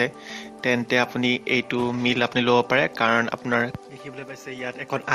তেন্তে আপুনি এইটো মিল আপুনি ল'ব পাৰে কাৰণ আপোনাৰ দেখিবলৈ পাইছে ইয়াত এখন